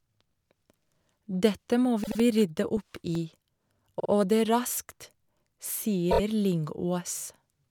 - Dette må vi rydde opp i, og det raskt, sier Lyngås.